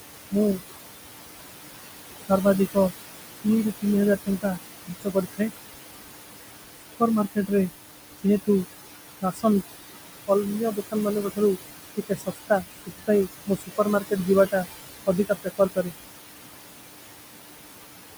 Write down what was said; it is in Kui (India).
ମୁଝେ। ସର୍ଵାଦୀ କୋ ତୁଈରୂ ତୀନିଯା ଜାଟ୍ରିଂକା ଘର୍ଚା କରେ ଥାଈ ସୁପର୍ମାର୍କେଟ। ରେ ଜେହେ ତୁ ରଶନ ଔର ନିଯା ଦୁଖାନ ବନନେ ଗଟରୋ ଟୀକେ ସସ୍ତା। ସେତି ପାଈ ମୁଝେ ସୁପର୍ମାର୍କେଟ ଜୀବା ତା ଅଧିକା ପ୍ରେଫର କରେ।